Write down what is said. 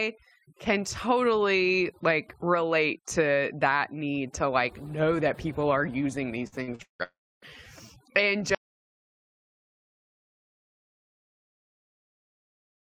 can totally like relate to that need to like know that people are using these things for And Joe